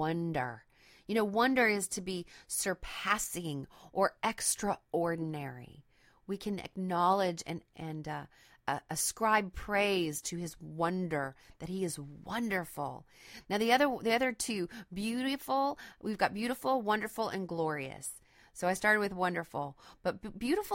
wonder. You know, wonder is to be surpassing or extraordinary. We can acknowledge and, and uh, uh, ascribe praise to his wonder that he is wonderful. Now the other the other two beautiful we've got beautiful, wonderful and glorious. So I started with wonderful, but beautiful